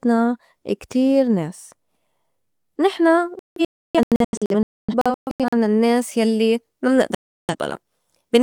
كتير ناس. نحن في عنّا النّاس الّي منحبّا، في عنّا النّاس يلّي ما منئدر نتقبلها.